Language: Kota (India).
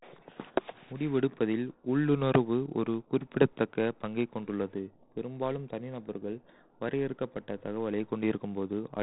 முடிவெடுப்பதில் உள்ளுணர்வு ஒரு குறிப்பிடத்தக்க பங்கைக் கொண்டுள்ளது, பெரும்பாலும் தனிநபர்கள் வரையறுக்கப்பட்ட தகவலைக் கொண்டிருக்கும்போது